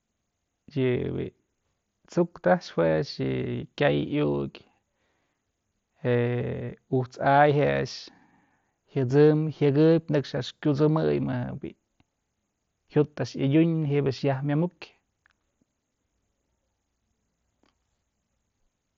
Yë bi'i tsu'uktë a'ax yë kyay iukë je'e ujt's a'ay je'e a'ax jyat'sëm jyakëbyë nëkx a'ax kyut'sëmëy ma je'e bi'i jyut a'ax yadyunën ji'ib a'ax yaj mamyuk.